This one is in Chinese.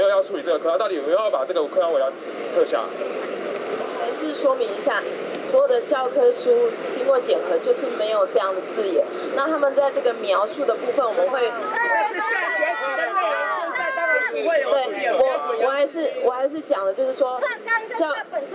有要处理这个课？他到底有没有要把这个课纲委员撤下？是说明一下，所有的教科书经过检核，就是没有这样的字眼。那他们在这个描述的部分，我们会。我对，我我还是我还是讲的，就是说，像本子